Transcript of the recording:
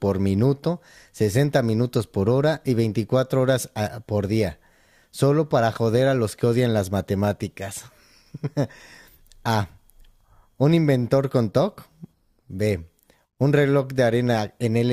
por minuto, 60 minutos por hora y 24 horas ah, por día? Solo para joder a los que odian las matemáticas. A. Un inventor con TOC. B. Un reloj de arena en